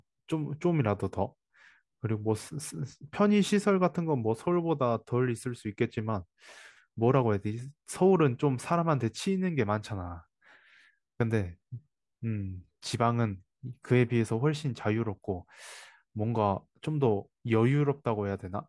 좀 좀이라도 더. 그리고 뭐 스- 스- 스- 편의 시설 같은 건 뭐 서울보다 덜 있을 수 있겠지만 뭐라고 해야 되지? 서울은 좀 사람한테 치이는 게 많잖아. 근데 음, 지방은 그에 비해서 훨씬 자유롭고 뭔가 좀 더 여유롭다고 해야 되나?